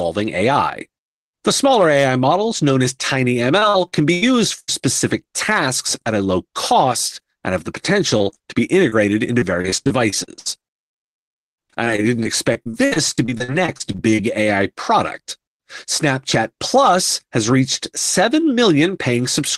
AI. The smaller AI models, known as TinyML, can be used for specific tasks at a low cost and have the potential to be integrated into various devices. And I didn't expect this to be the next big AI product. Snapchat Plus has reached 7 million paying